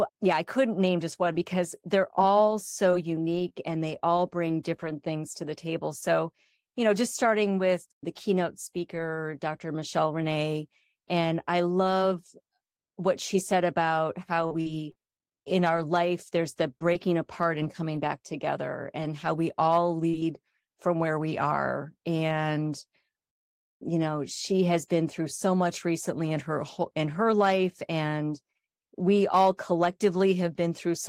yeah, I couldn't name just one because they're all so unique and they all bring different things to the table. So, you know, just starting with the keynote speaker, Dr. Michelle Renee, and I love what she said about how we in our life there's the breaking apart and coming back together and how we all lead from where we are and you know she has been through so much recently in her whole, in her life and we all collectively have been through so